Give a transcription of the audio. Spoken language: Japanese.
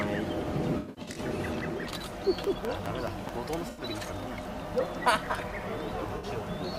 メだ後藤の三百に使たな